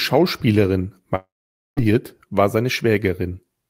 Schauspielerin Elliott war seine Schwägerin.